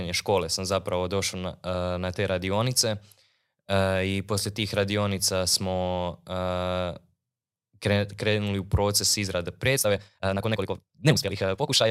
škole sam zapravo došao na, e, te radionice e, i poslije tih radionica smo krenuli u proces izrade predstave. Nakon nekoliko neuspjelih pokušaja